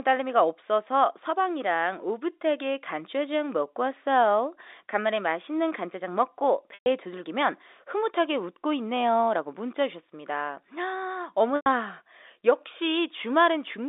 딸내미가 없어서 서방이랑 오붓하게 간짜장 먹고 왔어요. 간만에 맛있는 간짜장 먹고 배에 두들기면 흐뭇하게 웃고 있네요. 라고 문자 주셨습니다. 어머나, 역시 주말은